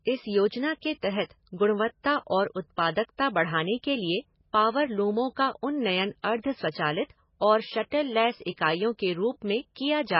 इस योजना के तहत गुणवत्ता और उत्पादकता बढ़ाने के लिए पावरलूमो का उन्नयन अर्धस्वचालित और शटललैस इकाईयों के रूप में किया जा